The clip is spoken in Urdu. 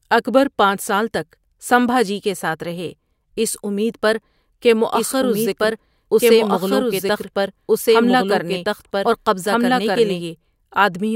اکبر پانچ سال تک سمبھاجی کے ساتھ رہے اس امید پر کہ مؤخر الذکر اسے مغلوں کے تخت پر حملہ کرنے اور قبضہ کرنے کے لیے آدمی